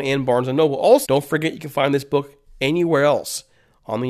and Barnes & Noble. Also, don't forget you can find this book anywhere else on the